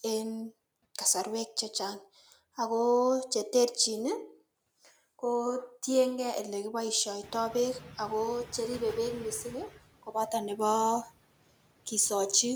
en kosorwek chechang' agoo cheterchin ii kotiengei ilekiboisiotoi beek ago cheribe beek missing' koboto nebo kisochi